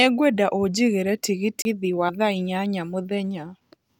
ngwenda ũnjigĩre tigiti mũgithi wa thaa inyanya mũthenya